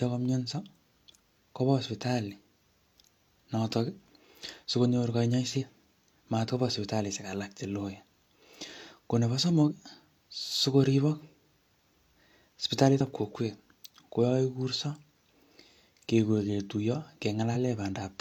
che kamyonso, koba sipitalit notok, sikonyor kanyaiset. Matkoba sipitalishek alak che loen. Ko nebo somok, sikoribok sipitalitab kokwet, ko yakakikurso. Kekur ketuyo, kengalale bandab